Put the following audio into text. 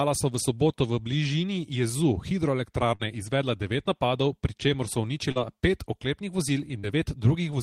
so v soboto v bližini jezu hidroelektrarne izvedla devet napadov, pri čemer so uničila pet oklepnih vozil in devet drugih